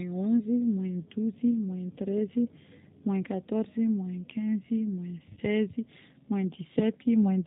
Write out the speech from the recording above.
onze, moins douze, moins treize, moins quatorze, moins quinze, moins seize, moins dix-sept, moins